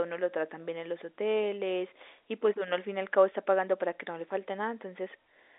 uno lo tratan bien en los hoteles y pues uno al fin y al cabo está pagando para que no le falte nada. Entonces,